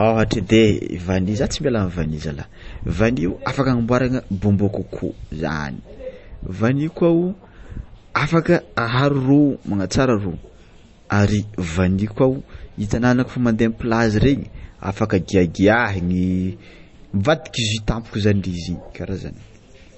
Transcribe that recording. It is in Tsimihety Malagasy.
Ohatra edy te vanio, zah tsy miala amy vanio zany lah vanio afaka agnamboarana bonbon kôkô, vanio koa afaka aharo rô magnatsara rô ary vanio koa o hitanao ana io kôfa mande plage regny afaka giagiahiny mivadiky jus tampoka zany izy kara zany.